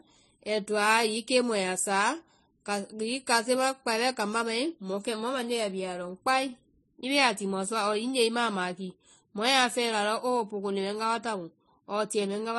ai toa hiŋi kei ma a ya sa, hiŋi kase ma kpai bɛɛ kambá mai, mɔ mande ya bia a yaa lɔŋ kpai, i bee a timɔɔ sɔa, hiŋi gee i ma a maki, mɔɛ a fɛe loɔ a lɔ oo pookonde mɛ ŋga wa tamu ɔɔ tiɛ mɛɛ ŋga